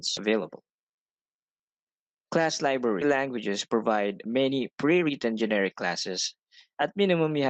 available. Class libraries. languages provide many pre-written generic classes. At minimum, you